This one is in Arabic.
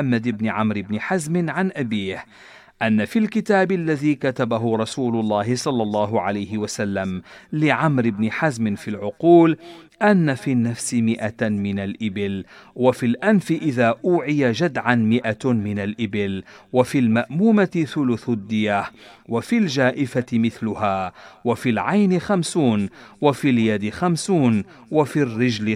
محمد بن عمرو بن حزم عن ابيه ان في الكتاب الذي كتبه رسول الله صلى الله عليه وسلم لعمرو بن حزم في العقول أن في النفس مئة من الإبل وفي الأنف إذا أوعي جدعا مئة من الإبل وفي المأمومة ثلث الدية وفي الجائفة مثلها وفي العين خمسون وفي اليد خمسون وفي الرجل